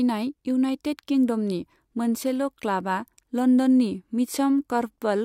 United किंडमनि मोनसेल' क्लाबा लन्दननि मिचम कर्फबल